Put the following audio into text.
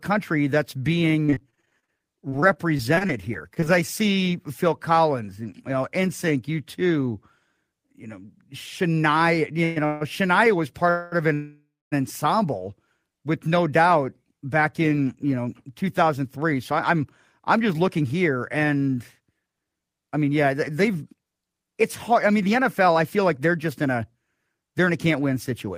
country that's being represented here. Because I see Phil Collins, you know, NSYNC, U2 you know, Shania. You know, Shania was part of an ensemble with No Doubt back in you know 2003. So I, I'm I'm just looking here, and I mean, yeah, they've. It's hard. I mean, the NFL. I feel like they're just in a they're in a can't win situation.